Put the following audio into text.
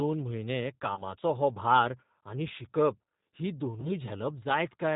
दोन म्हयने कामाचो हो भार आनी शिकप हीं दोनूय झेलप जायत काय?